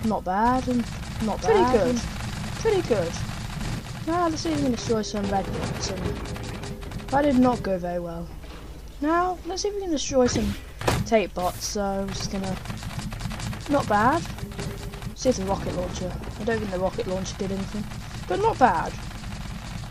not bad, and pretty good. Now ah, let's see if we can destroy some red ones. And that did not go very well. Now, let's see if we can destroy some tape bots, so I'm just gonna... Not bad. See if the rocket launcher... I don't think the rocket launcher did anything. But not bad.